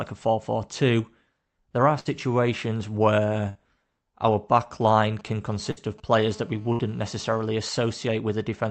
like a 4 4 2. There are situations where our back line can consist of players that we wouldn't necessarily associate with a defensive